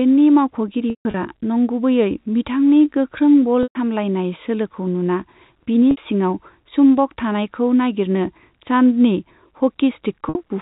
मावख'गिरिफोरा नंगुबैयै बिथांनि गोख्रों बल सामलायनाय सोलोखौ नुना बिनि सिङाव सुम्बक थानायखौ नागिरनो चान्दनि ह'की स्टिकखौ